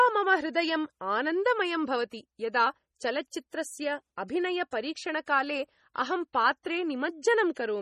मम हृदयम् आनन्दमयं भवति यदा चलच्चित्रस्य अभिनयपरीक्षणकाले अहं पात्रे निमज्जनं करोमि।